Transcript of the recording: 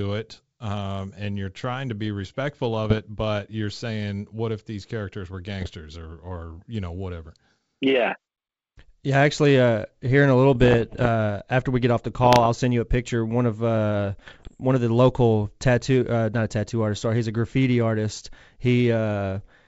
to it. Um, and you're trying to be respectful of it, but you're saying, what if these characters were gangsters or, or you know, whatever? Yeah. Yeah, actually, uh, here in a little bit, uh, after we get off the call, I'll send you a picture. One of uh, one of the local tattoo, uh, not a tattoo artist, sorry, he's a graffiti artist. He uh,